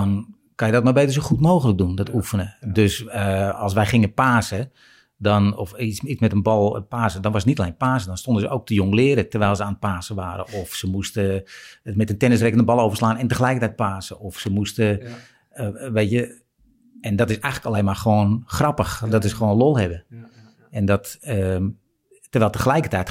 dan kan dat maar beter zo goed mogelijk doen, dat oefenen. Dus eh, als wij gingen pasen, dan, of iets, iets met een bal eh, pasen, dan was het niet alleen pasen. Dan stonden ze ook te jong leren terwijl ze aan het pasen waren. Of ze moesten het eh, met een tennisrek de bal overslaan en tegelijkertijd pasen. Of ze moesten, weet je... En dat is eigenlijk alleen maar gewoon grappig. Dat is gewoon lol hebben. Ja, en dat, ehm, terwijl tegelijkertijd